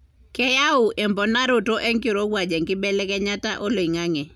keyau emponaroto enkirowuaj enkibelekenyata oloingange